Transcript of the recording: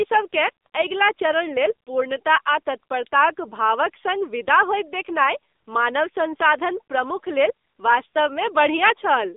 अगिला चरण लेल पूर्णता आ तत्परताक भावक सङ्ग विदा होइत देखनाय मानव संसाधन प्रमुख लेल वास्तवमे बढ़िया छल।